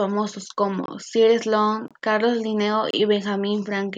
famosos como Sir Sloane, Carlos Linneo, y Benjamin Franklin.